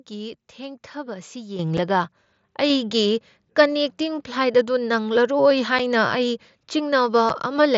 ꯊꯦꯡꯊꯕ ꯑꯁꯤ ꯌꯦꯡꯂꯒ ꯑꯩꯒꯤ ꯀꯟꯅꯦꯛꯇꯤꯡ ꯐ꯭ꯂꯥꯏꯠ ꯑꯗꯨ ꯅꯪꯂꯔꯣꯏ ꯍꯥꯏꯅ ꯑꯩ ꯆꯤꯡꯅꯕ ꯑꯃ